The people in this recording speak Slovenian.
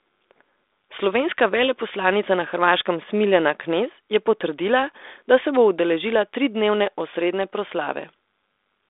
Slovenska veleposlanica na Hrvaškem Smiljana Knez je potrdila, da se bo udeležila tridnevne osrednje proslave.